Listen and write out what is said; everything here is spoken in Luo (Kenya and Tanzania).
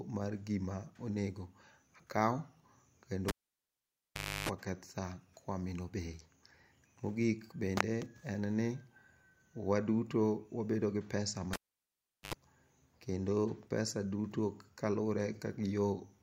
mar gima onego akaw, kendo kokwaketh sa kwamino bei. Mogik bende en ni waduto wabedo gi pesa Kendo pesa duto kalure gi yo